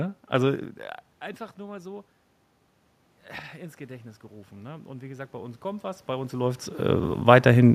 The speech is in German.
Ne? Also äh, einfach nur mal so äh, ins Gedächtnis gerufen. Ne? Und wie gesagt, bei uns kommt was, bei uns läuft es äh, weiterhin